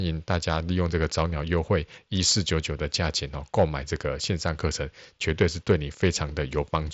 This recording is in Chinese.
迎大家利用这个早鸟优惠一四九九的价钱哦，购买这个线上课程，绝对是对你非常的有帮